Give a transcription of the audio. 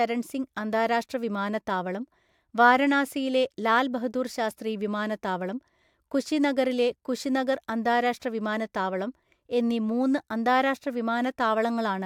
ചരൺ സിംഗ് അന്താരാഷ്ട്ര വിമാനത്താവളം, വാരണാസിയിലെ ലാൽ ബഹദൂർ ശാസ്ത്രി വിമാനത്താവളം, കുശിനഗറിലെ കുശിനഗർ അന്താരാഷ്ട്ര വിമാനത്താവളം എന്നീ മൂന്ന് അന്താരാഷ്ട്ര വിമാനത്താവളങ്ങളാണ്